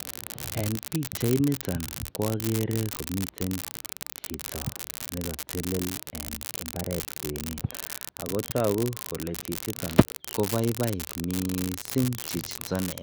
En bichait niton kwagere Kole miten Chito nikatelele en imbaret kwenet akotaku Kole chichiton kobaibai mising chichiton